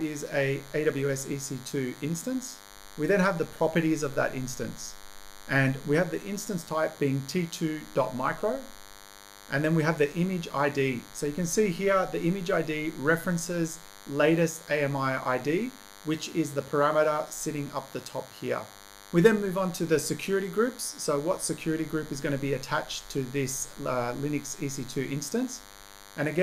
is a AWS EC2 instance. We then have the properties of that instance. And we have the instance type being t2.micro. And then we have the image ID. So you can see here, the image ID references latest AMI ID, which is the parameter sitting up the top here. We then move on to the security groups. So what security group is going to be attached to this uh, Linux EC2 instance? And again,